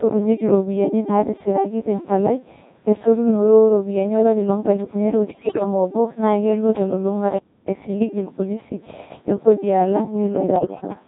naasotunyiaki iropiyiani naatisiraki te mpalai esotunoto oo ropiyiani, olari loonkalifuni are o tikitam obo naa kelo telulungata aisilig ilpolosia le kodi alang nelo aitalala.